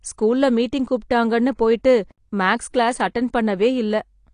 ஸ்கூல்ல மீட்டிங் கூப்பிட்டாங்கன்னு போயிட்டு மேக்ஸ் கிளாஸ் அட்டென்ட் பண்ணவே இல்ல.